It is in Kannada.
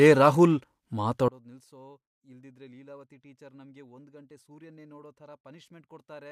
ಏ ರಾಹುಲ್! ಮಾತಾಡೋದ್ ನಿಲ್ಸೋ, ಇಲ್ದಿದ್ರೆ ಲೀಲಾವತಿ ಟೀಚರ್ ನಮ್ಗೆ ಒಂದ್ ಗಂಟೆ ಸೂರ್ಯನ್ನೇ ನೋಡೋ ಥರ ಪನಿಷ್ಮೆಂಟ್ ಕೊಡ್ತಾರೆ.